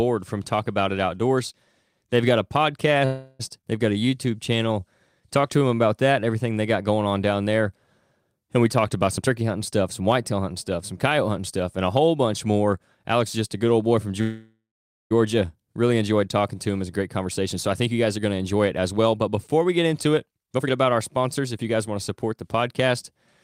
from Talk About It Outdoors. They've got a podcast, they've got a YouTube channel. Talk to him about that, everything they got going on down there. And we talked about some turkey hunting stuff, some whitetail hunting stuff, some coyote hunting stuff, and a whole bunch more. Alex is just a good old boy from Georgia. Really enjoyed talking to him. It was a great conversation. So I think you guys are going to enjoy it as well. But before we get into it, don't forget about our sponsors if you guys want to support the podcast.